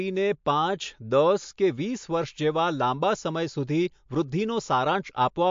કરીને પાંચ, દસ, કે વીસ વર્ષ જેવા લાંબા સમય સુધી વૃદ્ધિનો સારાંશ આપવા